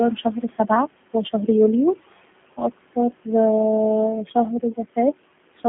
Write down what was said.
شهر سبعة اللي هو شهر يوليو و اكتر شهر جفاف